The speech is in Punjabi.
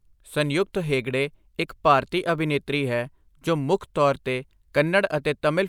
ਸੰਯੁਕਤ ਹੇਗੜੇ ਇੱਕ ਭਾਰਤੀ ਅਭਿਨੇਤਰੀ ਹੈ ਜੋ ਮੁੱਖ ਤੌਰ 'ਤੇ ਕੰਨੜ ਅਤੇ ਤਾਮਿਲ